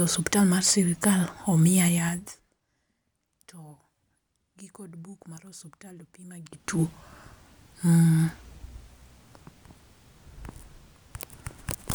osuptal mar sirkal omia yath to gikod buk mar osuptal opima gi two. mmm.